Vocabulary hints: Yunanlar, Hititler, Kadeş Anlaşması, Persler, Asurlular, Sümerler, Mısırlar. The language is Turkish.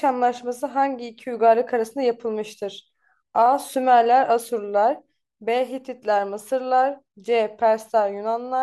Anlaşması hangi iki uygarlık arasında yapılmıştır? A. Sümerler, Asurlular. B. Hititler, Mısırlar. C. Persler, Yunanlar.